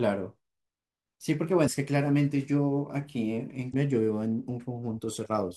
Claro. Sí, porque bueno, es que claramente yo aquí en, en yo vivo en un conjunto cerrado. Eso